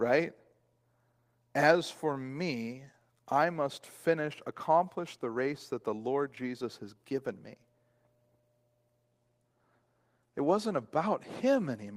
right? As for me, I must finish, accomplish the race that the Lord Jesus has given me. It wasn't about him